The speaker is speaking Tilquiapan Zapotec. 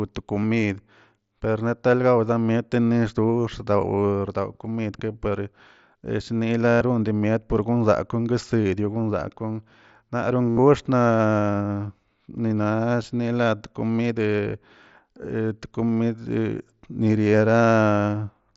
to komid per na tal gawmiet nexdox daw por dawkomidke per esnelarondemiet par gonzak kon guesekꞌ gonzak gon naron goxt ni la ast komid to komidke neriara